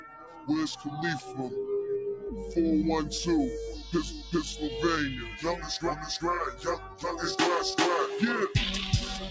Wiz Khalifa? 412, Pittsburgh, Pennsylvania. Youngest, youngest grind, youngest grind, grind, yeah.